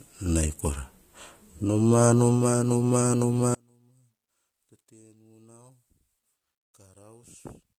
nai kora. Noma, noma, noma, tete nu nau, karaus